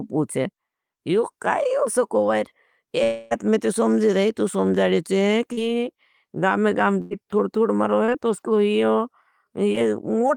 पूछे, यो काई उसको वाई। एक बात में तो सुमझी रही तो सुमझालेची हैं कि गाँ में गाँ डिट थूड थूड मरो है। तो स्लोहीयो ये मोटला